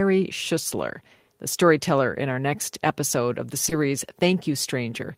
Perry Schussler, the storyteller in our next episode of the series Thank You Stranger.